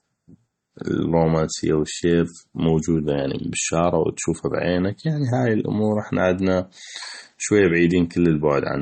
والرومنسيه انو تشوفه بالشارع بعينك أويعني هاي الامور احنا عدنا شويه بعيدين كل البعد